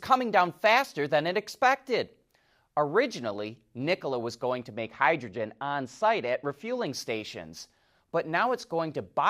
coming down faster than it expected. Originally, Nikola was going to make hydrogen on site at refueling stations but now it's going to buy